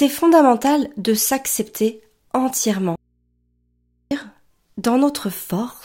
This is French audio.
fondamental de s'accepter entièrement, c'est-à-dire dans notre force